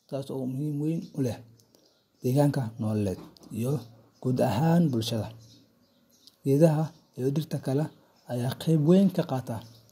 taasoo muhiimad weyn u leh deegaanka, noolaha, iyo guud ahaan bulshada. Geedaha iyo dhirta kale ayaa qayb weyn ka qaata